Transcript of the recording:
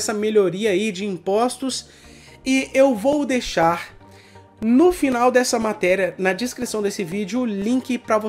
essa melhoria aí de impostos. E eu vou deixar no final dessa matéria, na descrição desse vídeo, o link para